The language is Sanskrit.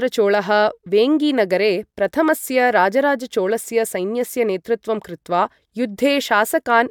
राजेन्द्रचोळः वेङ्गीनगरे प्रथमस्य राजराजचोळस्य सैन्यस्य नेतृत्वं कृत्वा, युद्धे शासकान्